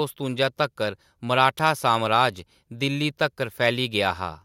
सतुंजा तक्कर मराठा सामराज दिल्ली तक्कर फैली गेआ हा।